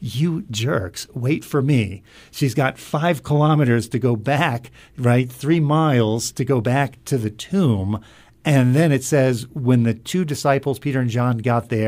You jerks, wait for me. She's got five kilometers to go back, right? Three miles to go back to the tomb. And then it says, when the two disciples, Peter and John, got there,